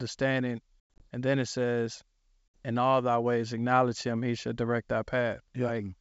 understanding. And then it says, "In all thy ways acknowledge Him; He shall direct thy path." Yeah. Like,